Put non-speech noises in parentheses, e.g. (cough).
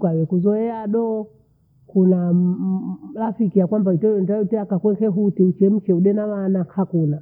kwa aliye kuzoea ado, kula (hesitation) aha siti ya kwanza, utele ndai tia akakose hutu uchemshe uge na wana khakuna.